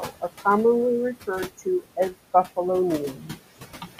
are commonly referred to as "Buffalonians".